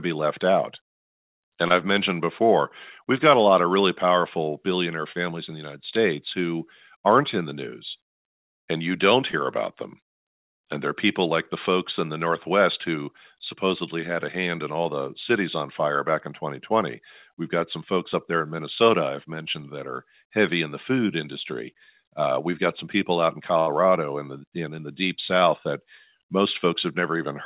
be left out. And I've mentioned before, we've got a lot of really powerful billionaire families in the United States who aren't in the news, and you don't hear about them. And there are people like the folks in the Northwest who supposedly had a hand in all the cities on fire back in 2020. We've got some folks up there in Minnesota, I've mentioned, that are heavy in the food industry. Uh, we've got some people out in Colorado and in, in the deep South that most folks have never even